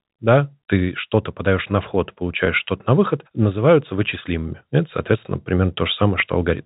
да, ты что-то подаешь на вход, получаешь что-то на выход, называются вычислимыми. Это, соответственно, примерно то же самое, что алгоритм.